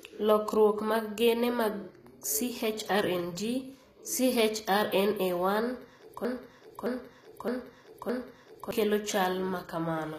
Lokruok mag gene mag CHRNG, CHRNA1, kod kelo chal ma kamano.